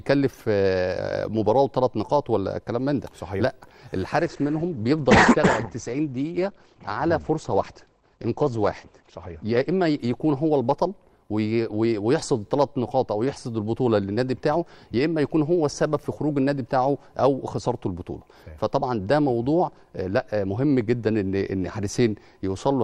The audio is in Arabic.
بيكلف آه، مباراه وثلاث نقاط ولا الكلام من ده صحيح لا الحارس منهم بيفضل يشتغل 90 دقيقه على فرصه واحده انقاذ واحد صحيح يا اما يكون هو البطل ويحصد ثلاث نقاط او يحصد البطوله للنادي بتاعه يا اما يكون هو السبب في خروج النادي بتاعه او خسارته البطوله فطبعا ده موضوع آه، لا آه، مهم جدا ان ان حارسين يوصلوا